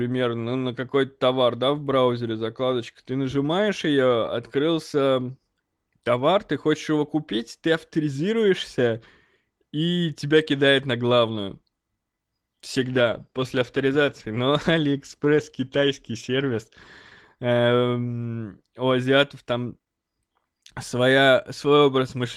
например, ну, на какой-то товар, да, в браузере закладочка. Ты нажимаешь ее, открылся товар, ты хочешь его купить, ты авторизируешься, и тебя кидает на главную. Всегда, после авторизации. Но Алиэкспресс, китайский сервис, э, у азиатов там своя, свой образ